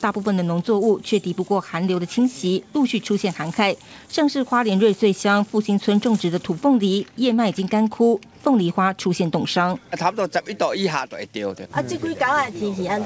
大部分的农作物却敌不过寒流的侵袭，陆续出现寒害。像是花莲瑞穗乡复兴村种植的土凤梨，叶脉已经干枯。凤梨花出现冻伤，差不多十一度以下就会掉的。啊，即几天的天气安